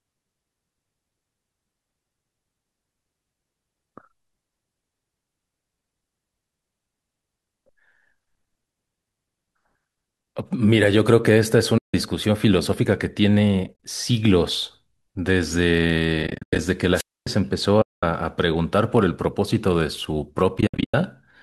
Oh, Mira, yo creo que esta es una discusión filosófica que tiene siglos desde, desde que la se empezó a, a preguntar por el propósito de su propia vida.